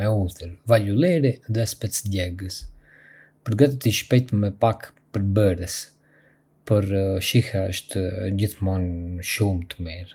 hudhër, vaj ulliri dhe spec djegës. Përgatitet shpejt me pak përbërës, por shija është gjithmonë shumë tmir.